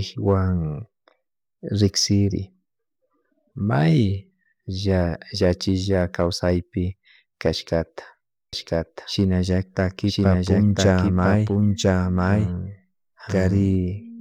riksiri may lla llakilla kawsaypi kawsaypi kashkata shinallatak kipak punllata may kari